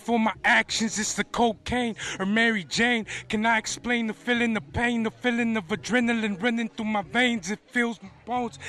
for my actions. It's the cocaine or Mary Jane. Can I explain the feeling, the pain, the feeling of adrenaline running through my veins? It fills my bones.